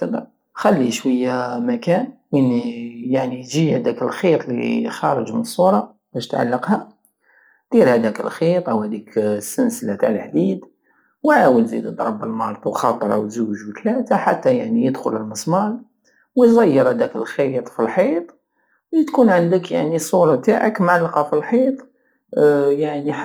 تدرب خلي شوية مكان وين يعني يجي هداك الخيط لي خارج من الصورة بش تعلقهى دير هداك الخيط او هديك السنسلة تع لحديد وعاود زيد ادرب المارطو خطرة وزوج وتلاتة حتى يعني يدخل المسمار وزير هداك الخيط في الحيط تكون عندك يعني الصورة تاعك معلقة في الحيط يعني